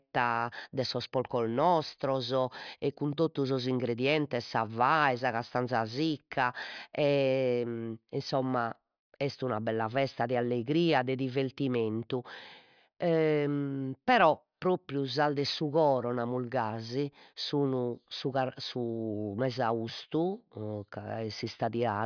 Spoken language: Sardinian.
petta de sos polcos nostros e cun totu sos ingredientes, sa fae, sa castanza sicca e insomma est una bella festa de allegria, de divertimentu però propriu sas de su coro namus gasi sun su car su mesaustu e ca e s'istadiale